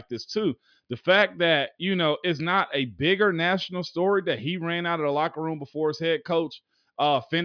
this too. The fact that you know it's not a bigger national story that he ran out of the locker room before his head coach uh, finished